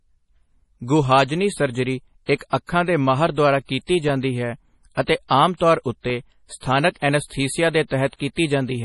ਗੁਹਾਜਨੀ surgery ਇੱਕ ਅੱਖਾਂ ਦੇ ਮਾਹਰ ਦੁਆਰਾ ਕੀਤੀ ਜਾਂਦੀ ਹੈ, ਅਤੇ ਆਮ ਤੌਰ ਉੱਤੇ ਸਥਾਨਕ ਐਨਸਥੀਸੀਆ ਦੇ ਤਹਿਤ ਕੀਤੀ ਜਾਂਦੀ